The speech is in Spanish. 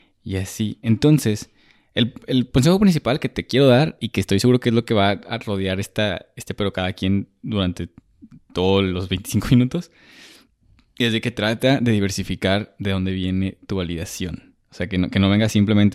Y así, entonces el, consejo principal que te quiero dar y que estoy seguro que es lo que va a rodear este pero cada quien durante todos los 25 minutos es de que trata de diversificar de dónde viene tu validación. O sea, que no, que no venga simplemente